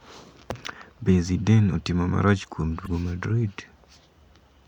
Be Zidane otimo marach kuom duogo Madrid?